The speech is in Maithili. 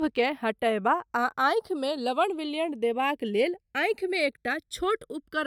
हटयबा आ आँखिमे लवण विलयण देबाक लेल आँखिमे एकटा छोट उपकरण